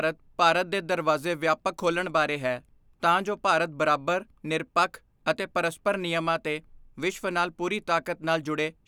ਭਾਰਤ, ਭਾਰਤ ਦੇ ਦਰਵਾਜ਼ੇ ਵਿਆਪਕ ਖੋਲ੍ਹਣ ਬਾਰੇ ਹੈ, ਤਾਂ ਜੋ ਭਾਰਤ ਬਰਾਬਰ, ਨਿਰਪੱਖ ਅਤੇ ਪਰਸਪਰ ਨਿਯਮਾਂ ਤੇ ਵਿਸ਼ਵ ਨਾਲ ਪੂਰੀ ਤਾਕਤ ਨਾਲ ਜੁੜੇ